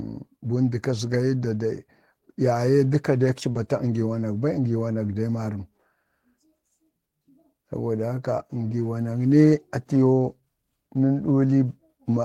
bundik kazgoi yaye aci bata ngiwanak bai ngi wanak dai marəm saboda haka ngiwanak nee atiyo nən ɗulii